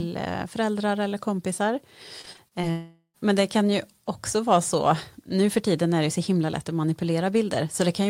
mm. föräldrar eller kompisar. Eh, men det kan ju också vara så, nu för tiden är det så himla lätt att manipulera bilder, så det kan ju